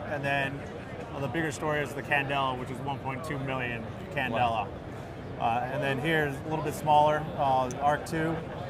and then uh, the bigger story is the Candela, which is 1.2 million Candela. and then here is a little bit smaller, Arc 2,